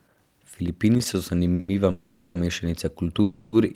Filipini so zanimiva mešanica kultur